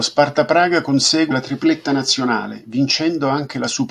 Sparta Praga consegue la tripletta nazionale, vincendo anche la